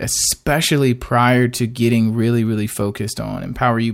especially prior to getting really, really focused on Empower You